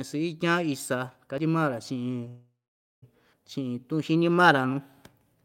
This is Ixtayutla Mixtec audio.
ñasɨꞌɨ tyan isa katyi maa‑ra chiꞌin chiꞌin tuꞌun xiñi maa‑ra nuu